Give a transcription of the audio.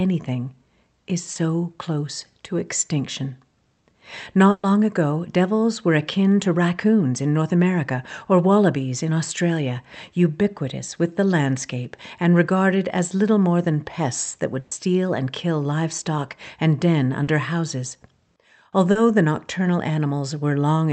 anything, is so close to extinction. Not long ago, devils were akin to raccoons in North America or wallabies in Australia, ubiquitous with the landscape and regarded as little more than pests that would steal and kill livestock and den under houses. Although the nocturnal animals were long